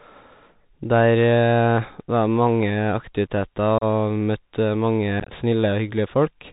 Der var det mange aktiviteter og møtte mange snille og hyggelige folk.